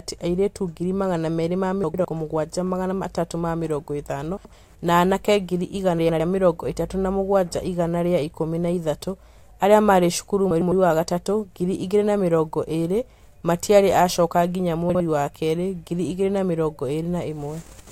atĩ airĩtu ngiri magana merĩ ma mĩrongo mugwanja magana atatu ma mĩrongo ĩtano na anake ngiri igana rĩa mĩrongo ĩtatũ na mũgwanja igana ria ikũmi na ithatũ arĩa maarĩ cukuru mweri wa gatatũ, ngiri igĩrĩ na mĩrongo ĩrĩ matiarĩ acoka nginya mweri wa kerĩ, ngiri igĩrĩ na mĩrongo ĩrĩ na ĩmwe.